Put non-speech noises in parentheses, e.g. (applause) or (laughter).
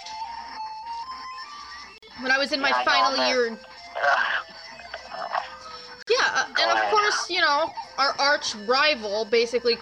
When I was in yeah, my I final year... (laughs) Yeah, uh, and of course, you know, our arch rival basically